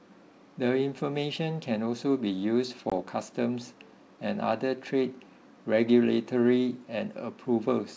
their information can also be used for customs and other trade regulatory and approvals